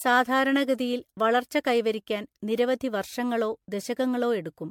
സാധാരണഗതിയിൽ വളർച്ച കൈവരിക്കാൻ നിരവധി വർഷങ്ങളോ ദശകങ്ങളോ എടുക്കും.